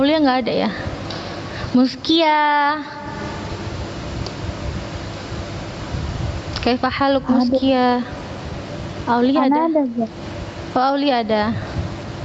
Aulia nggak ada ya? Muskia kayak pahaluk Muskia Auli ada. ada Oh Auli ada